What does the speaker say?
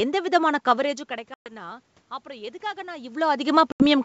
எந்த விதமான கவரேஜூம் கிடைக்காதுன்னா அப்புறம் எதுக்காக நான் இவ்ளோ அதிகமா பிரிமியம்